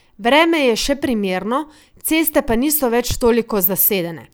Vreme je še primerno, ceste pa niso več toliko zasedene.